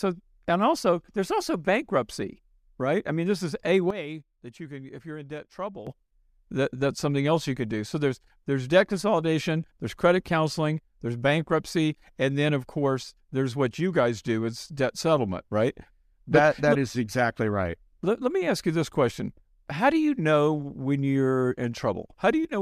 so, and also there's also bankruptcy, right? I mean, this is a way that you can, if you're in debt trouble, that that's something else you could do. So there's there's debt consolidation, there's credit counseling, there's bankruptcy, and then of course there's what you guys do. It's debt settlement, right? That but, that look, is exactly right. Let, let me ask you this question: how do you know when you're in trouble? How do you know